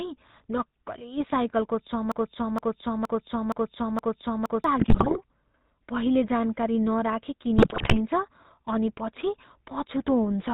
नक्कली साइकलको चमकमा लाग्यो हौ। पहिले जानकारी नराखी किनिपठाइन्छ अनि पछि पछुतो हुन्छ।